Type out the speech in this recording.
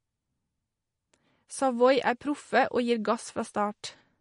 Savoy er proffe, og gir gass fra start.